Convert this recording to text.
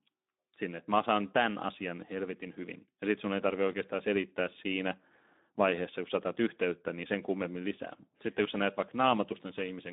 sinne, että mä saan tämän asian helvetin hyvin. Ja sitten sun ei tarvitse oikeastaan selittää siinä vaiheessa, kun saatat yhteyttä, niin sen kummemmin lisää. Sitten kun sä näet vaikka naamatusten se ihmisen